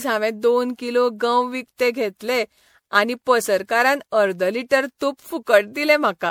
हांवें दोन किलो गंव विकते घेतले आनी पसरकारान अर्द लिटर तूप फुकट दिलें म्हाका